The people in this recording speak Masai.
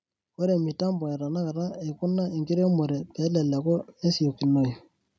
Ore mitambo etenakata eikuna enkiremore peleleku nesiokinoyu.